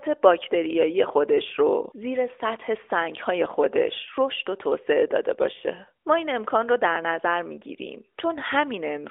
باکتریایی خودش رو زیر سطح سنگهای خودش رشد و توسعه داده باشه ما این امکان رو در نظر میگیریم چون همین